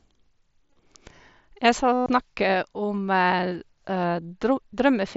Jeg skal snakke om dro drømmeferien